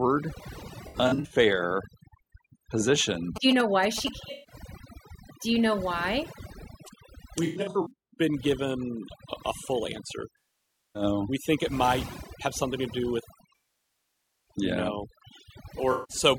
unfair position. Do you know why she can't? Do you know why? we've never been given a full answer. no. we think it might have something to do with Yeah. You know, or so